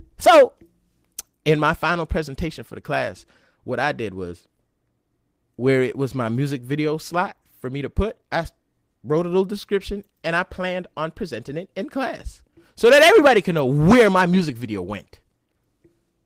So in my final presentation for the class, what I did was where it was my music video slot for me to put, I wrote a little description and I planned on presenting it in class so that everybody can know where my music video went.